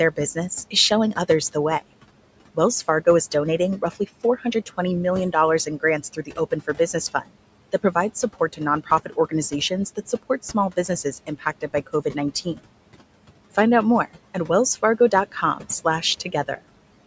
their business is showing others the way. Wells Fargo is donating roughly $420 million in grants through the Open for Business Fund that provides support to nonprofit organizations that support small businesses impacted by COVID-19. Find out more at wellsfargo.com/together